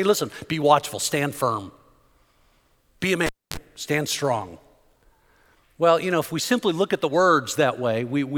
listen, be watchful, stand firm, be a stand strong. Well, you know, if we simply look at the words that way, we, we